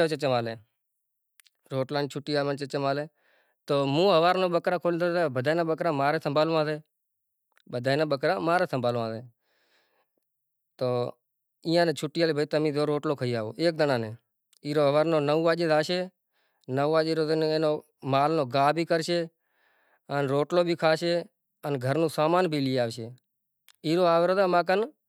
ہوئے چھے چوا لے۔ روٹلا نی چھٹی ہوئے چھو چوالے تو موں ہوار نا بکراکھولتا تا بدھائی نا بکرا مارے سنبھالوا سے۔ بدھائی نا بکرا مارے سنبھالواسے۔ تو ای آنے چھٹی والے بھتامے روٹلو کھیاوو ایک دانا نے۔ ای رو ہوار نے نو واجے راشے نو واجے روز اینا مال نو گھا بی کرشے ان روٹلو بی کھاشے ان گھر نو شامان بی لی یاوشے۔ ای رو آوے ہے ہما کن